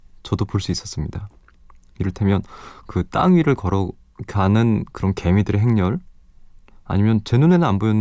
저도 볼 수 있었습니다. 이를테면 그 땅 위를 걸어가는 그런 개미들의 행렬 아니면 제 눈에는 안